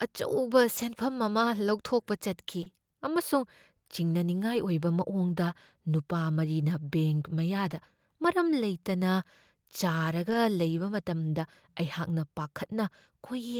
ꯑꯆꯧꯕ ꯁꯦꯟꯐꯝ ꯑꯃ ꯂꯧꯊꯣꯛꯄ ꯆꯠꯈꯤ ꯑꯃꯁꯨꯡ ꯆꯤꯡꯅꯅꯤꯡꯉꯥꯏ ꯑꯣꯏꯕ ꯃꯑꯣꯡꯗ ꯅꯨꯄꯥ ꯃꯔꯤꯅ ꯕꯦꯡꯛ ꯃꯌꯥꯗ ꯃꯔꯝ ꯂꯩꯇꯅ ꯆꯥꯔꯒ ꯂꯩꯕ ꯃꯇꯝꯗ ꯑꯩꯍꯥꯛꯅ ꯄꯥꯈꯠꯅ ꯀꯣꯏꯌꯦꯡ